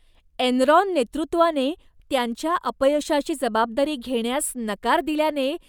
Enron नेतृत्वाने त्यांच्या अपयशाची जबाबदारी घेण्यास नकार दिल्याने